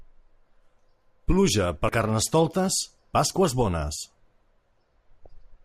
Pluja per Carnestoltes, Pasqües bones.